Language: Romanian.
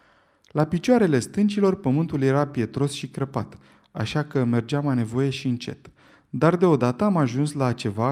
La picioarele stâncilor, pământul era pietros și crăpat, așa că mergeam a nevoie și încet. Dar deodată am ajuns la ceva